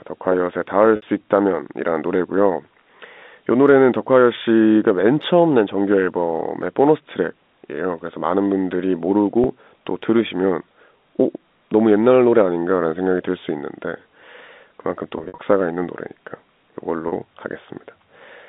더콰이엇의 닿을 수 있다면 이라는 노래고요. 이 노래는 더콰이엇 씨가 맨 처음 낸 정규 앨범의 보너스 트랙이에요. 그래서 많은 분들이 모르고 또 들으시면 오 어, 너무 옛날 노래 아닌가라는 생각이 들 수 있는데 그만큼 또 역사가 있는 노래니까 이걸로 하겠습니다.